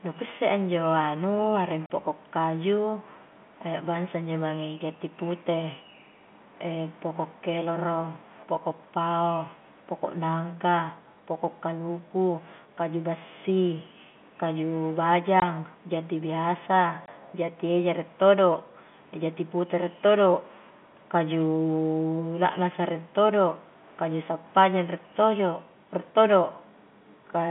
Nu ku issea injo anu, areng poko' kaju bangsa injo mange jati pute, pokok keloro, pokok pao, pokok nangka, pokok kaluku, kaju bassi, kaju bajang, jati biasa, jati eja rie todo, jati pute rie todo, kaju na'nasa rie todo, kaju sappajeng rie tojo rie todo,